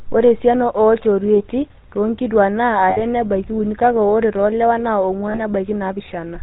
ore esiana oolchorueti toonkituaak naa nebaiki uni kake ore toolewa naa ong'wan nebaiki naapishana